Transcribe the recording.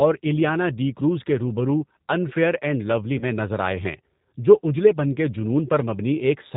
اور الیانا ڈی کروز کے روبرو انفیئر اینڈ لولی میں نظر آئے ہیں، جو اجلے پن کے جنون پر مبنی ایک